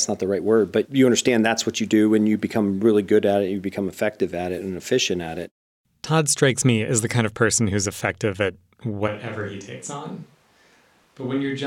not the right word, but you understand that's what you do and you become really good at it, you become effective at it and efficient at it. Todd strikes me as the kind of person who's effective at whatever he takes on. But when your